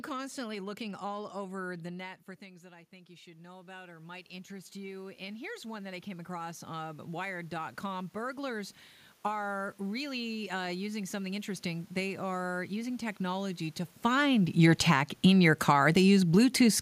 constantly looking all over the net for things that I think you should know about or might interest you. And here's one that I came across on uh, um, wired.com. Burglars are really uh, using something interesting. They are using technology to find your tech in your car. They use Bluetooth